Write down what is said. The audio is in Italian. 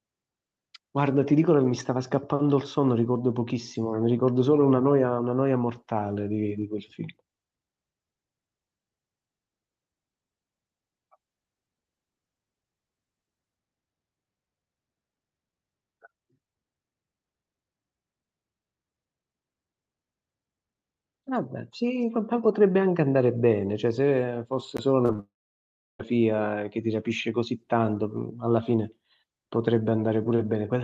Guarda, ti dico che mi stava scappando il sonno, ricordo pochissimo, mi ricordo solo una noia, una noia mortale di, di quel film. Vabbè, sì, in realtà potrebbe anche andare bene, cioè se fosse solo una fotografia che ti rapisce così tanto, mh, alla fine potrebbe andare pure bene. Quello